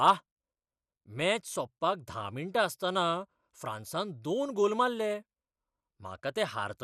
Match सोंपपाक धा मिण्टां आसतना फ्रांसान दोन गोल मारले! म्हाका ते हारतलेच